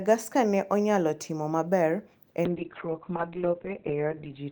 Madagaska ne onyalo timo maber e ndikruok mag lope e yor dijital